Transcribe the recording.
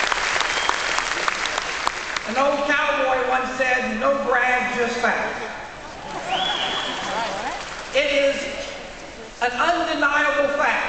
An old cowboy once said, no brag, just fact. It is an undeniable